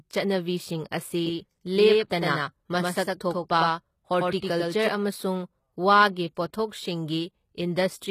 ꯆꯠꯅꯕꯤꯁꯤꯡ ꯑꯁꯤ ꯂꯦꯞꯇꯅ ꯃꯁꯛ ꯊꯣꯛꯄ ꯍꯣꯔꯇꯤꯀꯜꯆꯔ ꯑꯃꯁꯨꯡ ꯋꯥꯒꯤ ꯄꯣꯠꯊꯣꯛꯁꯤꯡꯒꯤ ꯏꯟꯗꯁꯇ꯭ꯔꯤꯅ